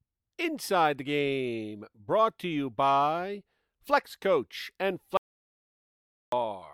Inside the Game, brought to you by Flex Coach and Flex VR.